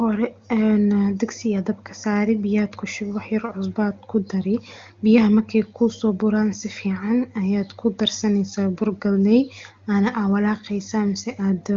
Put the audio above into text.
uhore een digsiga ayaa dabka saari biya aa kushubi wax yar cusba aad kudari biyaha marki kusooburaan sifican ayaad kudarsaneysa bur galey ana walaqeysa mise aad